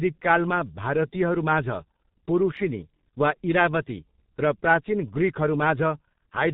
वैदिककालमा भारतीयहरू माझ पुरुषिनी वा इरावती र प्राचीन ग्रिकहरू माझ